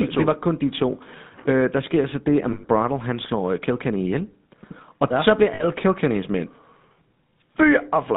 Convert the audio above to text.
de to? Det var kun de to. Øh, der sker så det, at McBrattle, han slår øh, Kilkenny ihjel. Og ja. så bliver alle Kilkennys mænd fyr og